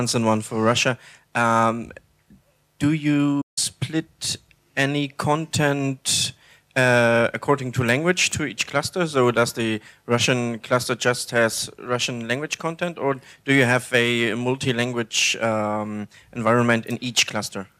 and one for Russia. Um, do you split any content uh, according to language to each cluster? So does the Russian cluster just has Russian language content, or do you have a multi-language um, environment in each cluster?